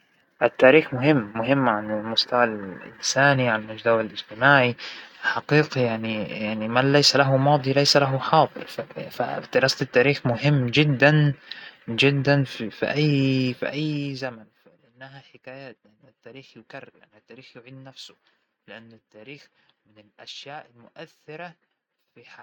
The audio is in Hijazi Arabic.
أعتقد أن حفظ القصائد بيكون قائم فى المرتبة الأولى على ميول هذا الطفل، إنه هل إنت حابب إنك تلقى قصيدة فاا- تحفظها ولا أنك ما تبى هاى القصة من الأساس، إنه ما بيحفظ قصايد ما مو من هواياتى قراية القصيدة أو الشعر، هذا بيعتمد على ميول الطفل فمو لآ